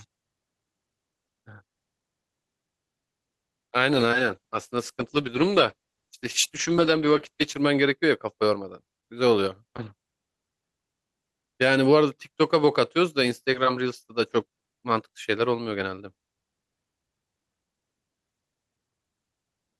Aynen aynen. Aslında sıkıntılı bir durum da işte hiç düşünmeden bir vakit geçirmen gerekiyor ya kafa yormadan. Güzel oluyor. Yani bu arada TikTok'a bok atıyoruz da Instagram Reels'ta da çok mantıklı şeyler olmuyor genelde.